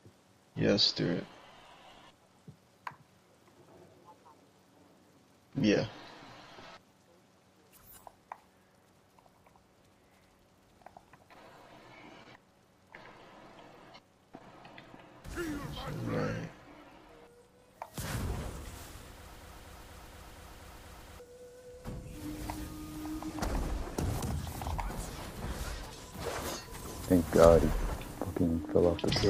Yes, do it. Yeah. Thank God he fucking fell off the cliff.